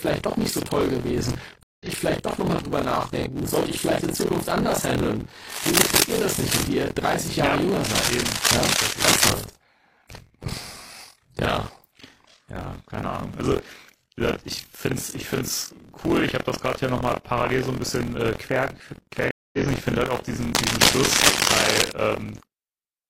vielleicht doch nicht so toll gewesen. ich vielleicht doch nochmal drüber nachdenken? Sollte ich vielleicht in Zukunft anders handeln? Wieso kriegt ihr das nicht hin, die ihr 30 Jahre ja, jünger seid? Eben. Ja, das ernsthaft. Es, ja. ja. Ja, keine Ahnung. Also ich finde es ich find's cool. Ich habe das gerade hier nochmal parallel so ein bisschen äh, quer, quer gelesen. Ich finde halt auch diesen, diesen Schlussteil ähm,